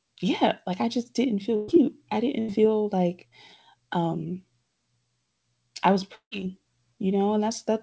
yeah, like I just didn't feel cute. I didn't feel like um I was pretty, you know, and that's that's